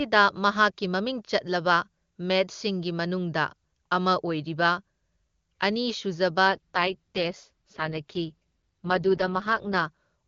ꯑꯁꯤꯗ ꯃꯍꯥꯛꯀꯤ ꯃꯃꯤꯡ ꯆꯠꯂꯕ ꯃꯦꯆꯁꯤꯡꯒꯤ ꯃꯅꯨꯡꯗ ꯑꯃ ꯑꯣꯢꯔꯤꯕ ꯑꯅꯤꯁꯨꯖꯕ ꯇꯥꯢꯗ ꯇꯦꯁꯠ ꯁꯥꯟꯅꯈꯤ, ꯃꯗꯨꯗ ꯃꯍꯥꯛꯅ